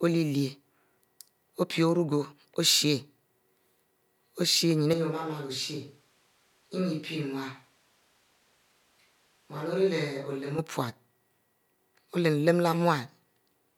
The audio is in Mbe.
lyieh-lyieh o'pie orugo o'shie, o shie nyin ari yeh o miele oshieh eninn pie muiele, muiele ori leh olemu ute omilel leh muiele